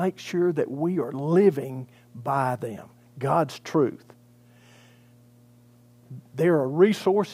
make sure that we are living by them God's truth. There are resources